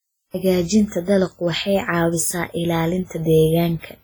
Hagaajinta dalagga waxay caawisaa ilaalinta deegaanka.